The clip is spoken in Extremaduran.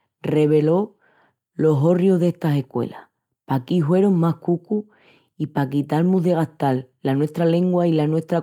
reveló los orroris d'estas escuelas. Paquí huerun más cucus i pa quital-mus de gastal la nuestra lengua i la nuestra